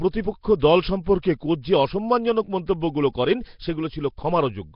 প্রতিপক্ষ দল সম্পর্কে কোচ যে অসম্মানজনক মন্তব্যগুলো করেন, সেগুলো ছিল ক্ষমার অযোগ্য।